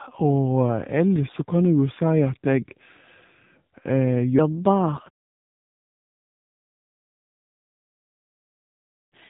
Og ellers så kan jeg jo si at jeg jobber